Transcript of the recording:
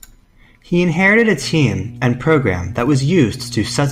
He inherited a team and program that was used to Sutton's